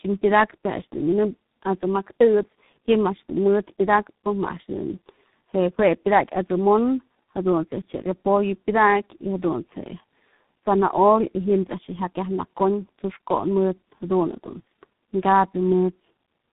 ji'im pyëdakpyë yë a'ax dun nyënënbyë at'sëm ak tët's, ji'im a'ax dun mëd pyëdakpë më a'ax dun jue pyëdakyë at'sëm on, jadunt's a'ax je repollo pyadakë, jadunt's je zanahoria y jadunt's je jyak yajnëkonyë t'suxkë ko'on mëd, jadun dun kabyë mëd.